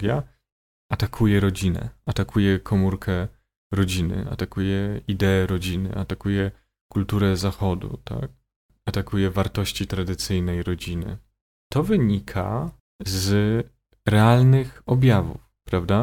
atakuje rodzinę, atakuje komórkę rodziny, atakuje ideę rodziny, atakuje kulturę zachodu, tak? atakuje wartości tradycyjnej rodziny. To wynika z realnych objawów, prawda?